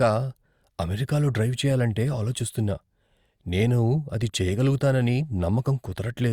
అమెరికాలో డ్రైవ్ చెయ్యాలంటే ఆలోచిస్తున్నా. నేను అది చేయగలుగుతానని నమ్మకం కుదరట్లేదు.